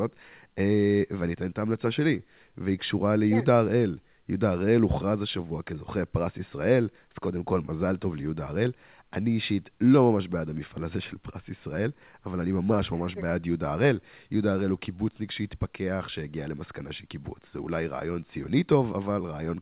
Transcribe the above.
כזאת, אה, ואני אתן את ההמלצה שלי, והיא קשורה כן. ליהודה הראל. כן. יהודה הראל הוכרז השבוע כזוכה פרס ישראל, אז קודם כל מזל טוב ליהודה הראל. אני אישית לא ממש בעד המפעל הזה של פרס ישראל, אבל אני ממש ממש בעד יהודה הראל. יהודה הראל הוא קיבוצניק שהתפכח, שהגיע למסקנה של קיבוץ. זה אולי רעיון ציוני טוב, אבל רעיון